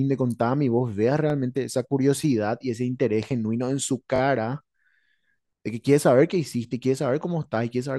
de contame? Y vos veas realmente esa curiosidad y ese interés genuino en su cara de que quiere saber qué hiciste, quiere saber cómo estás y quiere saber